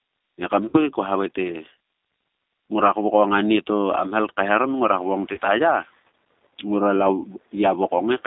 Ekam tok e kua havae te. Ngora kvokong anieto a mhel tkaharom ngora kvokong te taya, ngora la gia vokong e